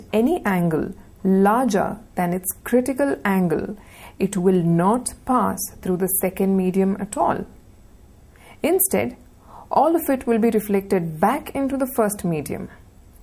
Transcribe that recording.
any angle larger than its critical angle, it will not pass through the second medium at all. Instead, all of it will be reflected back into the first medium,